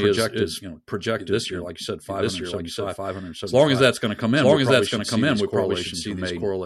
is is projected, you know, this year like you said 575. As long as that's going to come in, we probably should see these correlations